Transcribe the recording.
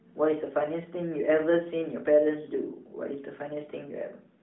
what is the funniest thing you ever seen your parents do what is the funniest thing you ever